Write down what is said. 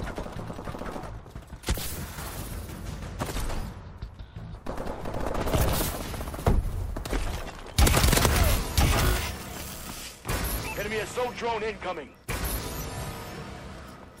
Enemy assault drone incoming.